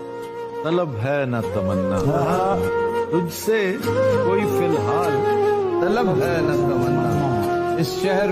तलब है न तमन्ना तुझसे कोई फिलहाल तलब है न तमन्ना इस शहर